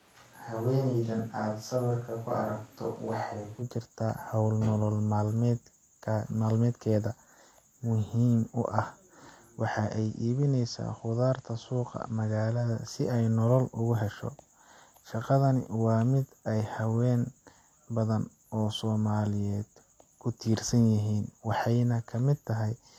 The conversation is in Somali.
Haweeneydan aad sawirka ku aragto waxay ku jirtaa hawl nolol maalmeedkeeda muhiim u ah waxa ay iibinaysaa khudaar suuqa magaalada si ay nolol ugu hesho. Shaqadani waa mid ay haween badan oo Soomaaliyeed ku tiirsan yihiin, waxayna ka mid tahay